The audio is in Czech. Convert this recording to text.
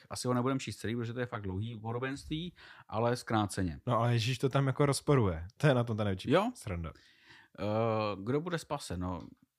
Asi ho nebudeme číst celý, protože to je fakt dlouhý podobenství, ale zkráceně. No ale Ježíš to tam jako rozporuje. To je na tom ta největší jo? sranda. Eh, kdo bude spasen? No,